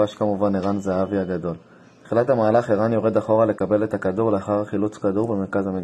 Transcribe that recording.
כמובן ערן זהבי הגדול. בתחילת המהלך ערן יורד אחורה לקבל את הכדור לאחר חילוץ כדור במרכז